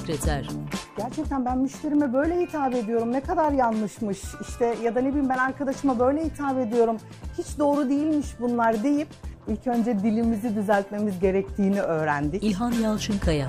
Sekreter. Gerçekten ben müşterime böyle hitap ediyorum. Ne kadar yanlışmış işte ya da ne bileyim ben arkadaşıma böyle hitap ediyorum. Hiç doğru değilmiş bunlar deyip ilk önce dilimizi düzeltmemiz gerektiğini öğrendik. İlhan Yalçınkaya,